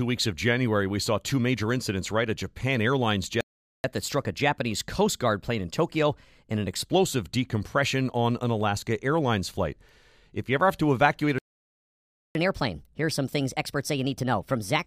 two weeks of January, we saw two major incidents right a Japan Airlines jet that struck a Japanese Coast Guard plane in Tokyo and an explosive decompression on an Alaska Airlines flight. If you ever have to evacuate an airplane, here are some things experts say you need to know from Zach